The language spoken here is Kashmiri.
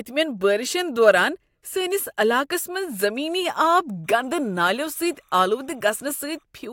پتِمین بٲرِشن دوران سٲنس علاقس منٛز زمینی آب گندٕ نالیو سۭتۍ آلودٕ گژھنہٕ سٕتۍ پھیور